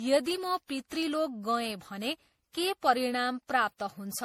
यदि म पितृलोक गएँ भने के परिणाम प्राप्त हुन्छ?